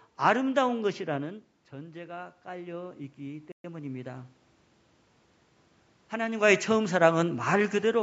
아름다운 것이라는 전제가 깔려 있기 때문입니다. 하나님과의 처음 사랑은 말 그대로